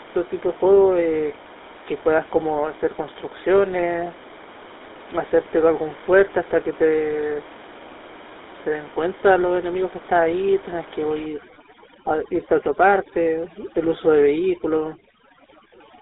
este tipo de juego, eh, que puedas como hacer construcciones, hacerte algún fuerte hasta que te se den cuenta los enemigos que estás ahí, tengas que ir a, irte a otra parte, el uso de vehículos,